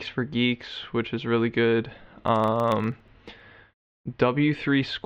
for geeks which is really good um